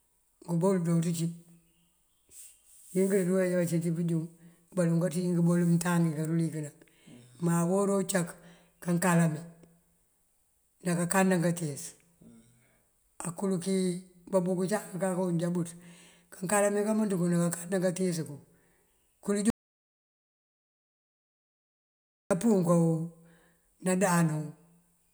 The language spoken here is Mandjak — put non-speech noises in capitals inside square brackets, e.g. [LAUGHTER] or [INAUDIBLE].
ngëbol jooţ cí. [UNINTELLIGIBLE] inkiri dí banjoon bacinţi pënjúŋ baloŋ kanţíji ngëbol mënţa mí koolikëna. Má uwora uncak kakaleme dí kankanda kanţíis akurëki, babunk uncak kaloŋ já bëţ kakaleme dí kankanda kanţíis kun kul joon Nampunko nandanoo